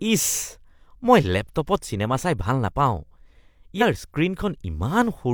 ইচ। মই লেপটপত চিনেমা চাই ভাল নাপাওঁ। ইয়াৰ স্ক্ৰীনখন ইমান